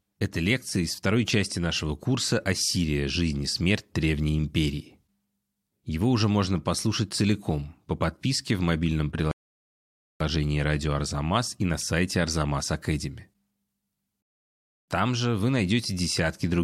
это лекция из второй части нашего курса «Ассирия. Жизнь и смерть Древней империи». Его уже можно послушать целиком по подписке в мобильном приложении «Радио Арзамас» и на сайте Арзамас Академи. Там же вы найдете десятки